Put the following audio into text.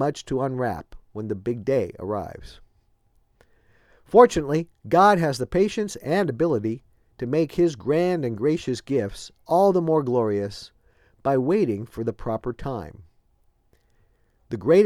much to unwrap when the big day arrives. Fortunately, God has the patience and ability to make His grand and gracious gifts all the more glorious by waiting for the proper time. The greatest